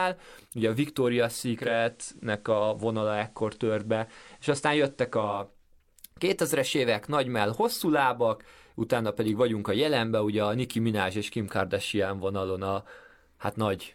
ugye a Victoria's Secret nek a vonala ekkor tört be, és aztán jöttek a 2000-es évek, nagymell, hosszú lábak, utána pedig vagyunk a jelenbe, ugye a Nicki Minaj és Kim Kardashian vonalon a hát nagy